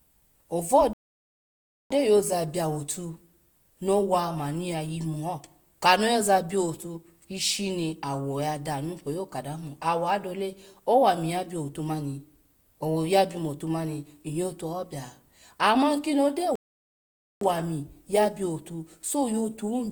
ovu gyo yoza biawotu no wa ma nu ya yimuho kano yoza biawotu ishim oya danu kweyi okadanu mo awo adole, owami yabiatu mani oya bwu motu mani ny yotu ho bia ama ikim ogyo wa mi ya bwutu shoyo tohin